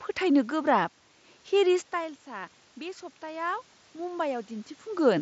फोथायनो गोब्राब, हेरी स्टाइल्सआ बे सप्तायाव मुम्बाइआव दिन्थिफुंगोन!